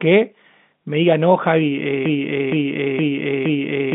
que me diga, no, Javi, eh,